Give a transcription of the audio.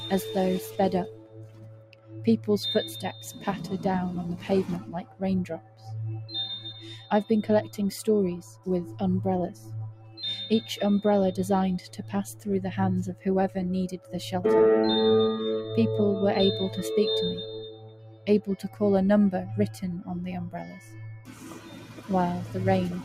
as though sped up. People's footsteps patter down on the pavement like raindrops. I've been collecting stories with umbrellas, each umbrella designed to pass through the hands of whoever needed the shelter. People were able to speak to me, able to call a number written on the umbrellas, while the rain